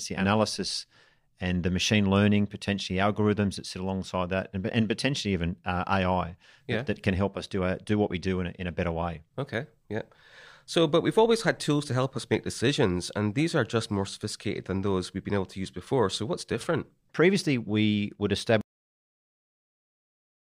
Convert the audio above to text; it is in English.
the analysis and the machine learning, potentially algorithms that sit alongside that, and, and potentially even uh, AI yeah. that, that, can help us do a, do what we do in a, in a better way. Okay, yeah. So, but we've always had tools to help us make decisions, and these are just more sophisticated than those we've been able to use before. So, what's different? Previously, we would establish